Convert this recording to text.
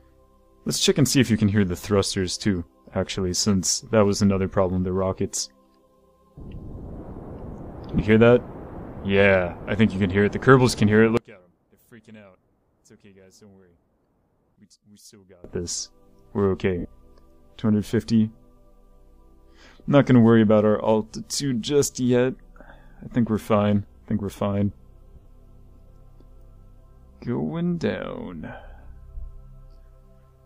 let's check and see if you can hear the thrusters too, actually, since that was another problem, the rockets. Can you hear that? Yeah, I think you can hear it. The Kerbals can hear it. Look at them. They're freaking out. It's okay, guys. Don't worry. We, we still got this. We're okay. 250. I'm not going to worry about our altitude just yet. I think we're fine. I think we're fine. Going down.